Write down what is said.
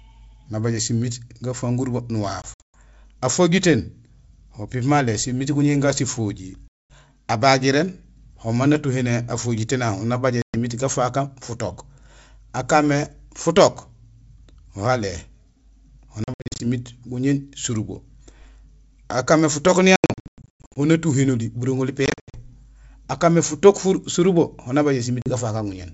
nabajé simiit gafang gurubo nuwaaf, afojitéén ho pipimay alé simiit guñéén gaat sifojiir, abagiréén ho may natuhéné afojitéén ahu nabajé simiit gafaak aan futook, ha kan mé futook ho alé ho nabajé simiit guñéén surubo, ha kan mé futook niyanuur ho natuhénoli buroŋoli pépé, ha kan mé futook surubo ho nabajé simiit gafaak aan guñéén.